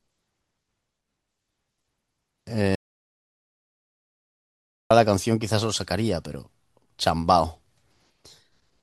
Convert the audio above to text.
Eh, la canción, quizás lo sacaría, pero... Chambao.